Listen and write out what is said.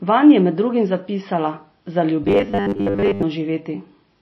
Vanj je med drugim zapisala: "Za ljubezen je vredno živeti.